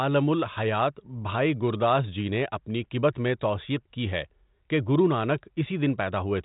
عالم الٰہیات بھائی گورداس جی نے اپنی 'کبِت' میں توثیق کی ہے کہ گرو نانک اسی دن پیدا ہوئے